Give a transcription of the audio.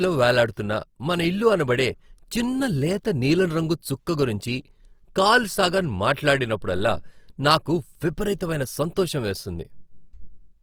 వేలాడుతున్న మన ఇల్లు అనబడే చిన్న లేత నీలం రంగు చుక్క గురించి కార్ల్ సాగన్ మాట్లాడినప్పుడల్లా నాకు విపరీతమైన సంతోషం వేస్తుంది.